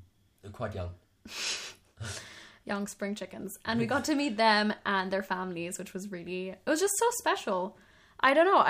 they're quite young. young spring chickens, and we got to meet them and their families, which was really it was just so special. I don't know.